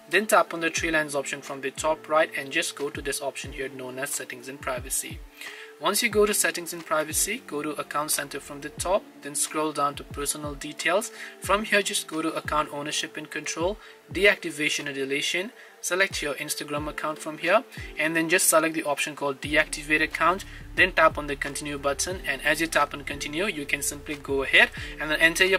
then tap on the three lines option from the top right and just go to this option here known as settings and privacy. Once you go to settings and privacy, go to account center from the top, then scroll down to personal details. From here, just go to account ownership and control, deactivation and deletion, select your Instagram account from here, and then just select the option called deactivate account, then tap on the continue button. And as you tap on continue, you can simply go ahead and then enter your